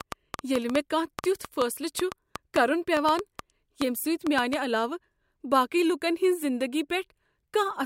ییٚلہ مےٚ کانٛہہ تیُتھ فیصلہٕ چھ کرن پیوان ییٚمہ سۭتۍ میانہ علاوٕ باقی لوکن ہٕنز زندگی پیٹھ کانٛہہ